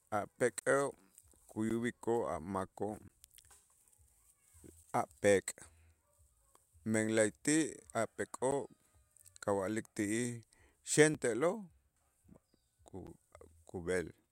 a' pek'ej kuyib'ikoo' a' makoo' a' pek' men la'ayti' a' pek'oo' kawa'lik ti'ij xen te'lo' ku- kub'el,